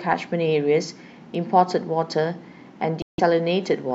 catchment areas imported water and desalinated